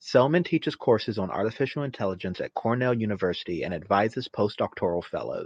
Selman teaches courses on artificial intelligence at Cornell University and advises postdoctoral fellows.